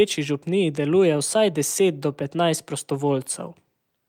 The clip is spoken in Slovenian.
večji župniji deluje vsaj deset do petnajst prostovoljcev.